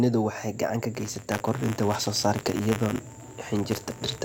waxay gacan ka geysataa kordhinta wax-soo-saarka iyadoo xinjirta dhirta.